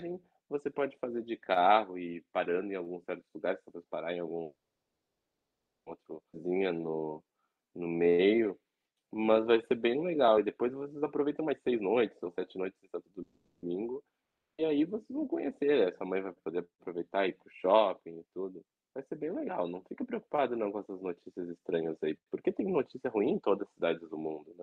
você pode fazer de carro e parando em alguns certos lugares, talvez parar em algum outro, cidadezinha no, no meio, mas vai ser bem legal. E depois vocês aproveitam mais seis noites ou sete noites de Santo Domingo, aí vocês vão conhecer. A sua mãe vai poder aproveitar e ir pro shopping e tudo. Vai ser bem legal. Não fica preocupado não com essas notícias estranhas aí, porque tem notícia ruim em todas as cidades do mundo,